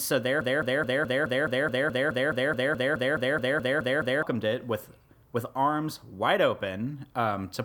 so therefore, welcomed it with with arms wide open um, to